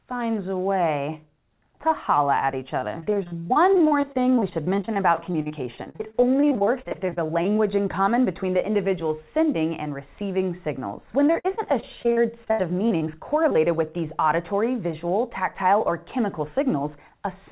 finds a way to holla at each other. There's one more thing we should mention about communication. It only works if there's a language in common between the individuals sending and receiving signals. When there isn't a shared set of meanings correlated with these auditory, visual, tactile, or chemical signals, a sent